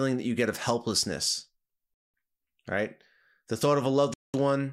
that you get of helplessness, right? The thought of a loved one